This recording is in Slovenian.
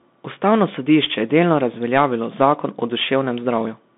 Ustavno sodišče je delno razveljavilo zakon o duševnem zdravju.